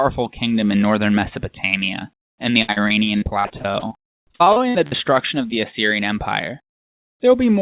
powerful kingdom in northern Mesopotamia and the Iranian plateau, following the destruction of the Assyrian Empire. There will be more